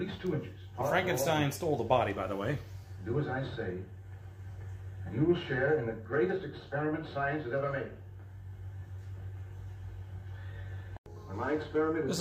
least two inches. Frankenstein stole the body, by the way. Do as I say, you share in the greatest experiment science has ever made. my experiment this